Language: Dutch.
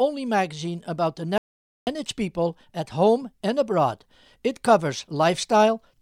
only magazine about the and its people at home and abroad. It covers lifestyle,